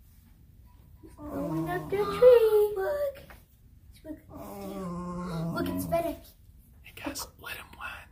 Going up the tree. Look, it's better.